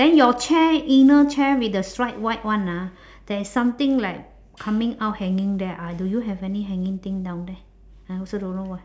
then your chair inner chair with the striped white one ah there's something like coming out hanging there ah do you have anything hanging thing down there I also don't know what